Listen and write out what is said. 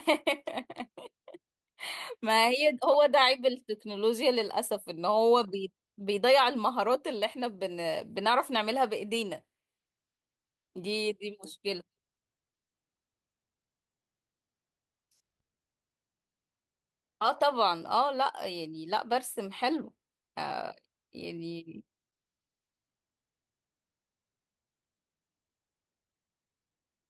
ما هي هو ده عيب التكنولوجيا للأسف ان هو بي... بيضيع المهارات اللي احنا بن... بنعرف نعملها بإيدينا دي دي مشكلة اه طبعا اه لا يعني لا برسم حلو آه يعني